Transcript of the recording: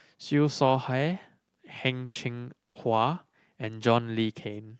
Siew Shaw Her Heng Cheng Hwa and John Le Cain